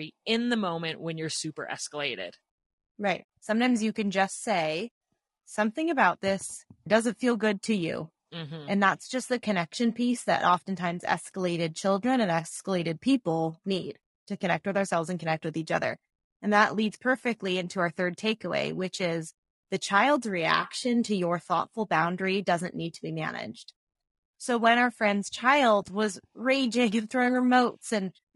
in the moment when you're super escalated. Right. Sometimes you can just say something about this doesn't feel good to you. Mm-hmm. And that's just the connection piece that oftentimes escalated children and escalated people need to connect with ourselves and connect with each other. And that leads perfectly into our third takeaway, which is the child's reaction to your thoughtful boundary doesn't need to be managed. So when our friend's child was raging and throwing remotes and